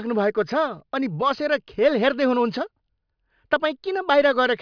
भएको छ अनि बसेर खेल हेर्दै हुनुहुन्छ? तपाईँ किन बाहिर गएर